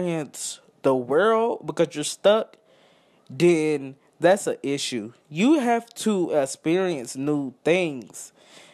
experienced the world because you're stuck, then that's an issue. You have to experience new things,